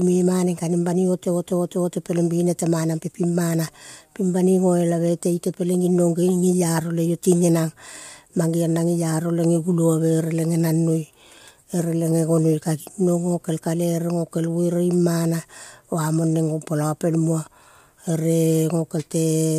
me maneng kaneng banoi otete peleng bene te mana pe ping mana ping banoi goelave ite ite peleng ginong deiaro le iyo ting genang mang geong na geiaro le gelioave ere le genang noi ere le gege goi, ka ging non gokel kale ere gokel buere ing mana yamong neng gom polo pel muo ere gokel